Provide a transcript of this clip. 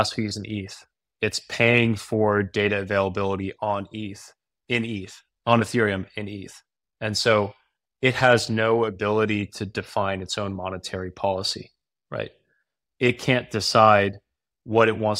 fees in ETH. It's paying for data availability on ETH in ETH, on Ethereum in ETH. And so it has no ability to define its own monetary policy, right? It can't decide what it wants